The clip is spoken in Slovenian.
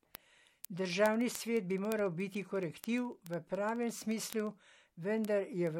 Državni svet bi moral biti korektiv v pravem smislu, vendar je